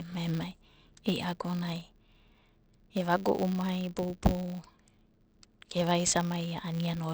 emai ia agonai evago'u mai boubou geva isamai a'ana iana